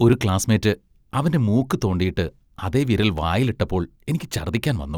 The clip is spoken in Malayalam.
ഒരു ക്ലാസ്മേറ്റ് അവന്റെ മൂക്ക് തോണ്ടിയിട്ട് അതേ വിരൽ വായിൽ ഇട്ടപ്പോൾ എനിക്ക് ഛർദ്ദിക്കാൻ വന്നു.